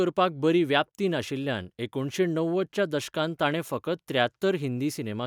करपाक बरी व्याप्ती नाशिल्ल्यान एकुणशे णव्वद च्या दशकांत ताणें फकत त्रेयात्तर हिंदी सिनेमा